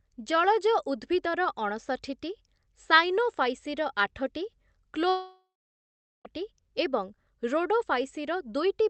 ଜଳଜ ଉଦ୍ଭିଦର ଅଣଷଠିଟି, ସାଇନୋଫାଇସିର ଆଠଟି, ସାତଟି ଏବଂ ରୋଡୋଫାଇସିର ଦୁଇଟି